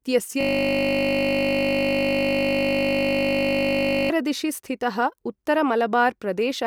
इत्यस्य उत्तरदिशि स्थितः उत्तर मलबार् प्रदेशः